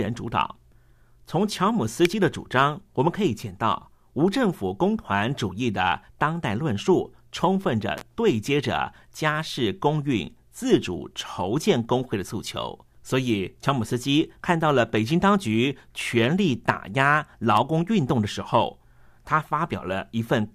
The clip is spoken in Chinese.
人主导。从乔姆斯基的主张，我们可以见到无政府工团主义的当代论述，充分着对接着家事公运、自主筹建工会的诉求。所以，乔姆斯基看到了北京当局全力打压劳工运动的时候，他发表了一份